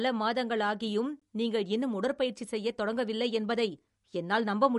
மாதங்கள் ஆகியும் நீங்கள் இன்னும் உடற்பயிற்சி செய்யத் தொடங்கவில்லை என்பதை என்னால் நம்ப